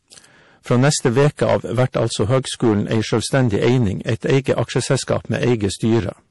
Frå neste veke av vert altså høgskulen ei sjølvstendig eining, eit eige aksjeselskap med eige styre.